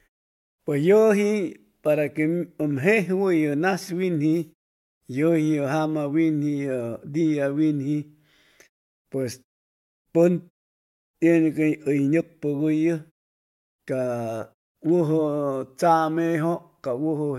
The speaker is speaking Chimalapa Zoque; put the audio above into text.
pues yuji para que um jejewu yu nas winji yuji ye jama winji yu dia winji pues pun tiene que uy nucpu guyu ca wuju tsameju cab wuju